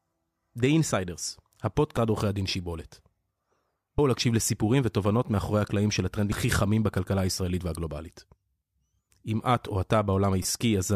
The Insiders, הפודקאסט משרד עורכי הדין שיבולת. בואו להקשיב לסיפורים ותובנות מאחורי הקלעים של הטרנדים הכי חמים בכלכלה הישראלית והגלובלית. אם את או אתה בעולם העסקי, יזמים,